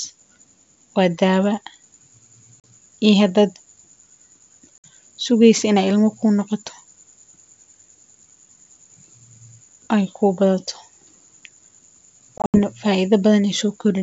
waad daawa iyo haddaad suugaysan inay ilmo ku noqoto. Ay ku qaadato waan faaid badanayso